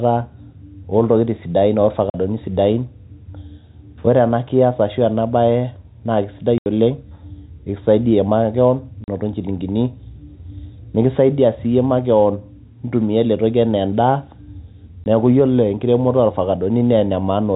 oltokitin sidain orfakadoni sidain ore ena kias ashu ena baye naa kisidai oleng ekisaidia makewon inoto inchilingini nikisaidia siiyie makewon intumia ele toki enaa endaa neeku yiolo enkiremoto orfakadoni naa ene maana